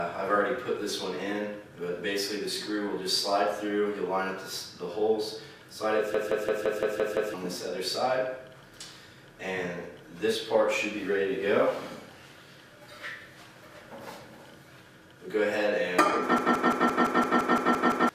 I've already put this one in, but basically the screw will just slide through, you'll line up the holes, slide it on this other side. And this part should be ready to go. We'll go ahead and put the